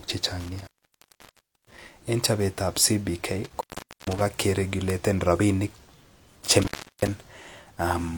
Che Chang en chobetab ab CBK kotoret kereguleten rabisiek